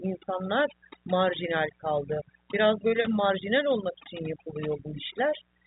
insanlar marjinal kaldı. Biraz böyle marjinal olmak için yapılıyor bu işler.